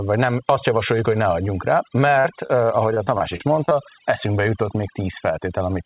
vagy nem, azt javasoljuk, hogy ne adjunk rá, mert, ahogy a Tamás is mondta, eszünkbe jutott még 10 feltétel, amit